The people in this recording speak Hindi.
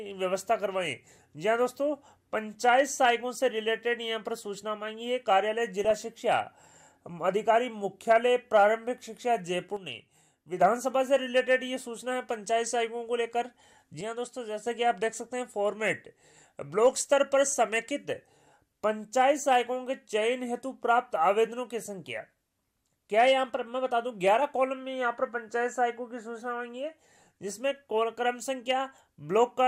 व्यवस्था करवाएं जी हाँ दोस्तों पंचायत सहायकों से रिलेटेड यहाँ पर सूचना मांगी है कार्यालय जिला शिक्षा अधिकारी मुख्यालय प्रारंभिक शिक्षा जयपुर ने विधानसभा से रिलेटेड ये सूचना है पंचायत सहायकों को लेकर जी हाँ दोस्तों जैसे कि आप देख सकते हैं फॉर्मेट ब्लॉक स्तर पर समेकित पंचायत सहायकों के चयन हेतु प्राप्त आवेदनों की संख्या क्या यहाँ पर मैं बता दूं ग्यारह कॉलम में यहाँ पर पंचायत सहायकों की सूचना मांगी है जिसमें क्रम संख्या ब्लॉक का